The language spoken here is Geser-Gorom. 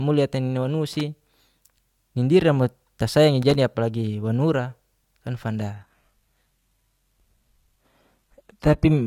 tamuliata ninan wanusi, nindira tasayang apalagi wanura kan fanda.